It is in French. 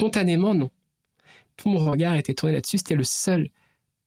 spontanément, non. Tout mon regard était tourné là-dessus. C'était le seul